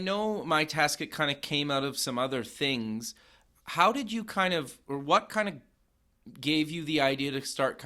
know MyTasket kind of came out of some other things. How did you kind of, or what kind of gave you the idea to start